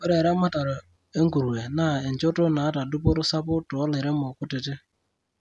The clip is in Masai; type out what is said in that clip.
Ore eramatare enguruwe naa enchoto nata dupoto sapuk too lairemok kutiti.